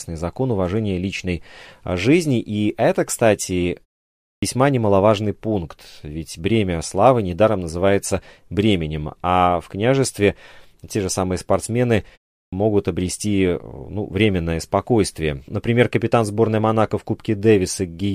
закон уважения личной а, жизни, и это, кстати, весьма немаловажный пункт, ведь бремя славы недаром называется бременем, а в княжестве те же самые спортсмены могут обрести ну, временное спокойствие. Например, капитан сборной Монако в Кубке Дэвиса